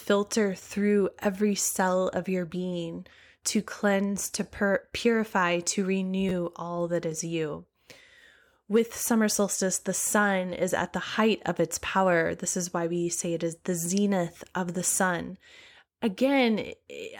filter through every cell of your being, to cleanse, to pur- purify, to renew all that is you. With summer solstice, the sun is at the height of its power. This is why we say it is the zenith of the sun. Again,